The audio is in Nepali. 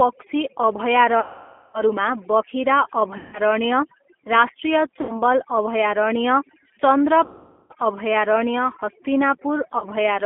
पक्षी अभयारण्यहरूमा बखिरा अभयारण्य, राष्ट्रिय चम्बल अभयारण्य, चन्द्र अभयारण्य, हस्तिनापुर अभयारण्य,